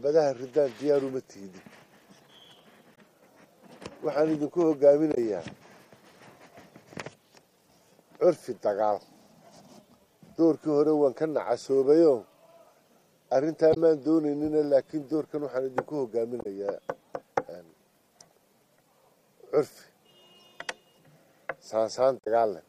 xabadaha ridaan diyaar uma tiidin waxaan idinku hogaaminayaa curfi dagaal doorkii hore waan ka nacasoobayoo arrintaa maan doonaynina laakiin doorkan waxaan idinku hogaaminayaa curfi saansaan dagaal leh